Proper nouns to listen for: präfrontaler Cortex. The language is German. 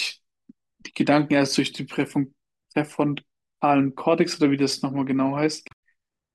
die Gedanken erst durch die präfrontalen Cortex oder wie das nochmal genau heißt,